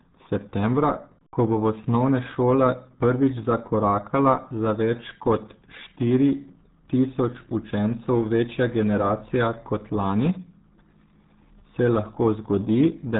Septembra, ko bo v osnovne šole prvič zakorakala za več kot štiri tisoč učencev večja generacija kot lani, se lahko zgodi,